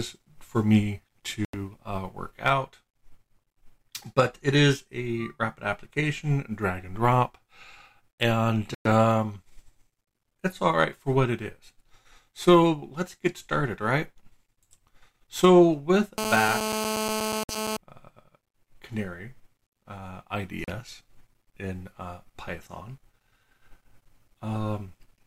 is for me to uh, work out. But it is a rapid application, drag and drop, and um, it's all right for what it is. So let's get started, right? So with that, uh, Canary, uh, IDS in uh, Python. Um,